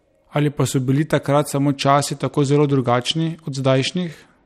Ali pa so bili takrat samo časi tako zelo drugačni od zdajšnjih?